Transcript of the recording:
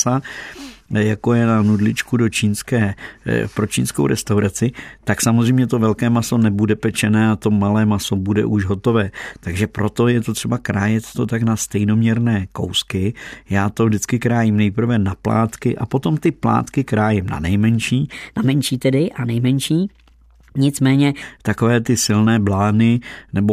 masa, jako je na nudličku do čínské, eh, pro čínskou restauraci, tak samozřejmě to velké maso nebude pečené a to malé maso bude už hotové. Takže proto je to třeba krájet to tak na stejnoměrné kousky. Já to vždycky krájím nejprve na plátky a potom ty plátky krájím na nejmenší, na menší tedy a nejmenší Nicméně takové ty silné blány nebo